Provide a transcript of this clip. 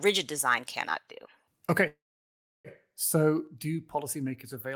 rigid design, cannot do. Okay, so do policymakers avail